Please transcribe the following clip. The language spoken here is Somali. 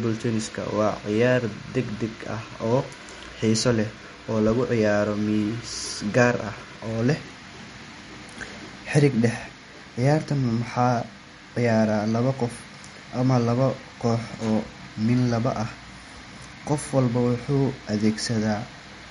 tennis, waa ciyaar degdeg ah oo xiiso leh oo lagu ciyaaro miis gaar ah oo leh xarig dhexe. Ciyaartan waxaa ciyaara laba qof ama laba koox oo min laba ah. Qof walba wuxuu adeegsadaa